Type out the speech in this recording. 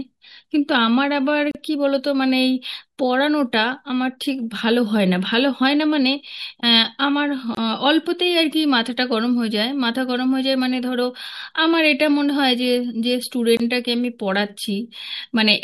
কিন্তু আমার আবার কি বলতো মানে এই পড়ানোটা আমার ঠিক ভালো হয় না ভালো হয় না মানে আহ, আমার আহ, অল্পতেই আর কি মাথাটা গরম হয়ে যায় মাথা গরম হয়ে যায় মানে ধরো আমার এটা মনে হয় যে যে স্টুডেন্টটাকে আমি পড়াচ্ছি মানে